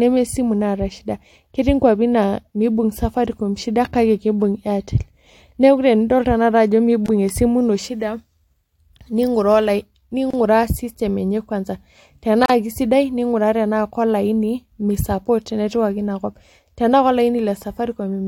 neme esimu naata shida. Ketii inkiuapin naa miibung safaricom kake kiimbung Airtel. Neeku tenidol tenakata ajo miibung esimu ino shida, ninguraa system enye kwanza. Tenaa kesidai ninguraa tenaa kelaini mi support network inakop. Tenaa kelaini le safaricom mi